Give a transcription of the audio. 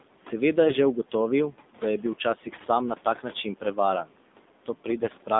Seveda je že ugotovil, da je bil včasih sam na tak način prevaran: 'To pride s